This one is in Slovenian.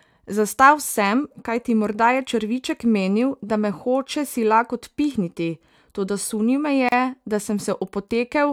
Zastal sem, kajti morda je črviček menil, da me hoče silak odpihniti, toda sunil me je, da sem se opotekel,